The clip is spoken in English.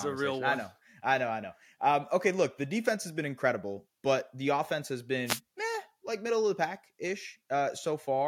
a real one. I know, I know, I know. Um, okay, look, the defense has been incredible, but the offense has been meh, like middle of the pack ish uh, so far.